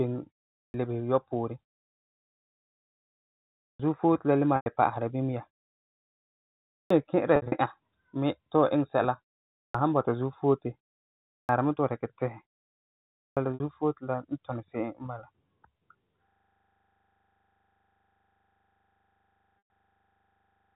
lebese yɔ poore, zuo foote la le malum pa'asera bini mɛ ya. Fum yen ki'ira zi"an me ti fu iŋɛ sɛla ti ba san bɔta zuo foote, di nari mɛ ti fu dikɛ tisɛ, la zuo foote la n tuni se'em n bala.